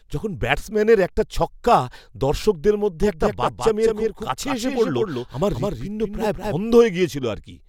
যখন ব্যাটসম্যানের একটা ছক্কা দর্শকদের মধ্যে একটা বাচ্চা মেয়ের খুব কাছে এসে পড়ল আমার হৃৎপিণ্ড প্রায় বন্ধ হয়ে গিয়েছিল আর কি।